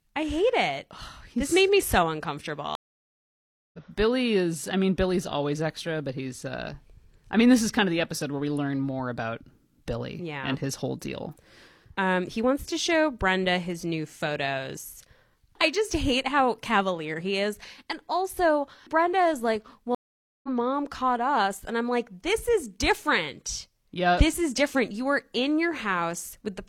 I hate it. Oh, this made me so uncomfortable. Billy is. I mean, Billy's always extra, but he's. uh I mean, this is kind of the episode where we learn more about Billy yeah. and his whole deal. Um, he wants to show Brenda his new photos. I just hate how cavalier he is. And also, Brenda is like, Well, mom caught us. And I'm like, This is different. Yeah. This is different. You are in your house with the